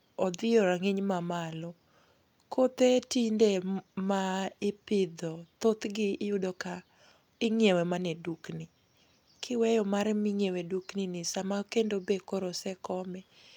odhi yo rang'iny mamalo. Kothe tinde ma ipidho thoth gi iyudoka ing'iewe mana e dukni. Kiweyo mar minyiewe dukni ni, sama kendo be koro osekome,